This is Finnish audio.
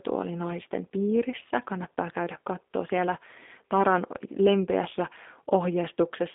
virtuaalinaisten piirissä. Kannattaa käydä katsoa siellä Taran lempeässä ohjeistuksessa